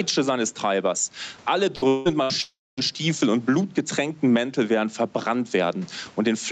seines Treibers, alle dröhnend marschierenden Stiefel und blutgetränkten Mäntel werden verbrannt werden und den